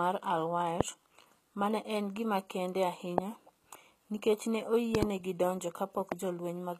mar Al-Waer, mano ne en gima kende ahinya nikech ne oyienegi donjo kapok jolweny mag